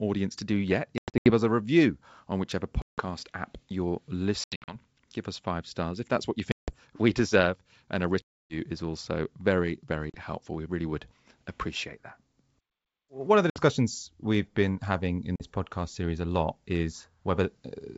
audience to do yet, is to give us a review on whichever podcast app you're listening on give us five stars if that's what you think we deserve. And a written is also very, very helpful. We really would appreciate that. One of the discussions we've been having in podcast series a lot is whether uh,